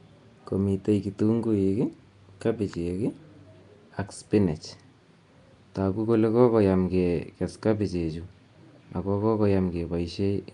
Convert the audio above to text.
komitei kitunguik, kabichek ak spinach. Toku kole kokoim ketem kabichechu ak kokoyam kepoishe